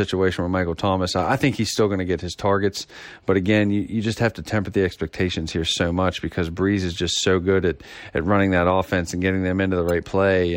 situation where Michael Thomas. I, I think he's still going to get his targets, but again, you, you just have to temper the expectations here so much because Brees is just so good at at running that offense and getting them into the right play